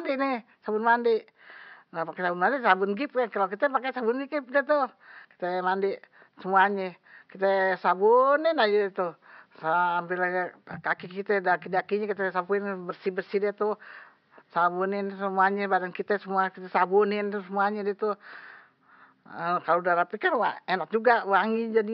nih sabun mandi nah kalo pake sabun mandi kite pake sabun giv deh tuh semuanye, kite sabunin aje tuh kaki kite daki dakinye kite sabunin bersih bersih deh tuh semuanye deh tuh, sabunin badan kite semuanye kalo udah rapi kan wangi